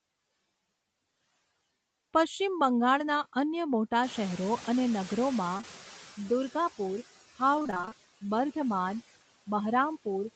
પશ્ચિમ બંગાળના અન્ય મોટા શહેરો અને નગરોમાં દુર્ગાપુર, હાવડા, બર્ધમાન, બહરામપુર,